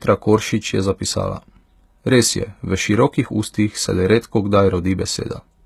Petra Koršič je zapisala: "Res je, v širokih ustih se le redkokdaj rodi beseda.